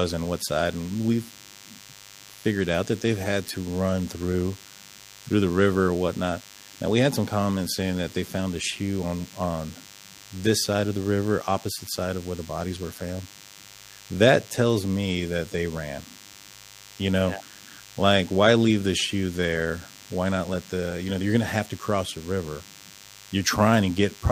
and what side, and we've figured out that they've had to run through through the river or whatnot now we had some comments saying that they found a shoe on on this side of the river, opposite side of where the bodies were found. That tells me that they ran. You know, yeah. like why leave the shoe there? Why not let the you know you're gonna have to cross the river. You're trying to get